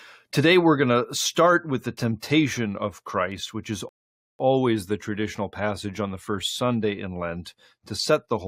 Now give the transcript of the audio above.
Today, we're going to start with the temptation of Christ, which is always the traditional passage on the first Sunday in Lent to set the